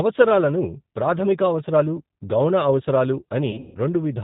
అవసరాలను ప్రాధమిక అవసరాలు, గౌణ అవసరాలు అని రెండు